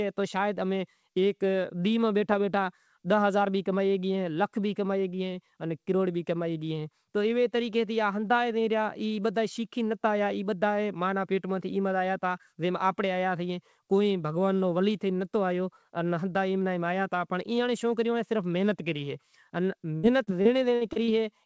محنت